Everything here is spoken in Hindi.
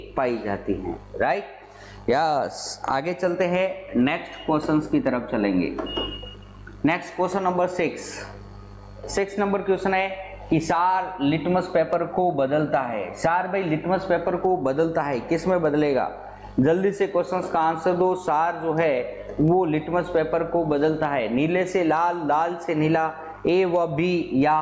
पाई जाती है राइट यस आगे चलते हैं नेक्स्ट क्वेश्चन की तरफ चलेंगे next question number six six number question है कि सार लिटमस पेपर को बदलता है सार भाई लिटमस पेपर को बदलता है किस में बदलेगा जल्दी से क्वेश्चंस का आंसर दो सार जो है वो लिटमस पेपर को बदलता है नीले से लाल लाल से नीला ए व बी या